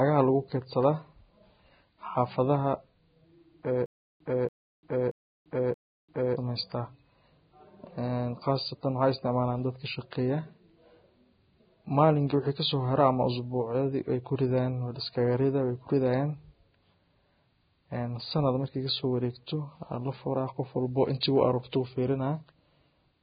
lacagaha aya lugukedsada, xafadaha lasamesta ee qasatan waxa isticmala dadka shaqeya malinka ama isbuci wixi kasoharo aya kuridan ee sanad markey kasowaregto aya lafura qof walbo intu ugashee